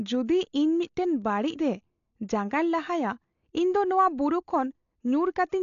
ᱡᱩᱫᱤ ᱤᱧ ᱢᱤᱫᱴᱟᱝ ᱵᱟᱹᱲᱤᱡ ᱨᱮ ᱡᱟᱸᱜᱟᱧ ᱞᱟᱦᱟᱭᱟ, ᱤᱧ ᱫᱚ ᱱᱚᱶᱟ ᱵᱩᱨᱩ ᱠᱷᱚᱱ ᱧᱩᱨ ᱠᱟᱛᱮᱧ